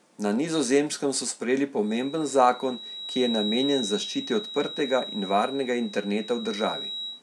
Na Nizozemskem so sprejeli pomemben zakon, ki je namenjen zaščiti odprtega in varnega interneta v državi.